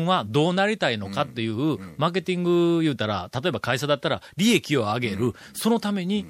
はどうなりたいのかっていう、マーケティング言うたら、例えば会社だったら、利益を上げる、そのために